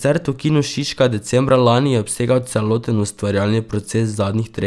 Koncert v Kinu Šiška decembra lani je obsegal celoten ustvarjalni proces zadnjih treh